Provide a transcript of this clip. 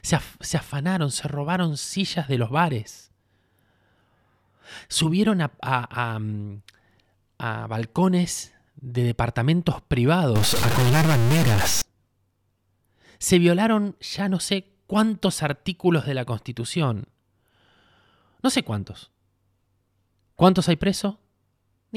se, afanaron, se robaron sillas de los bares, subieron mm, a, balcones de departamentos privados a colgar banderas. Se violaron ya no sé cuántos artículos de la Constitución. No sé cuántos. ¿Cuántos hay preso?